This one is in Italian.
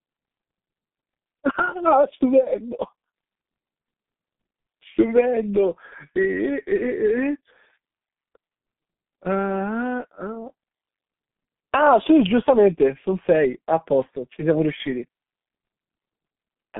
Ah, stupendo, stupendo. E, e- e- e- ah, ah. Ah, Ah, su, giustamente, sono sei, a posto, ci siamo riusciti. È